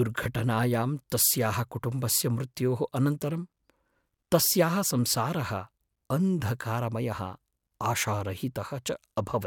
दुर्घटनायां तस्याः कुटुम्बस्य मृत्योः अनन्तरं तस्याः संसारः अन्धकारमयः आशारहितः च अभवत्।